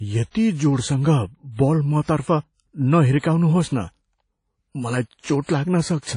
यति जोडसँग बल मतर्फ नहिर्काउनुहोस् न। मलाई चोट लाग्न सक्छ।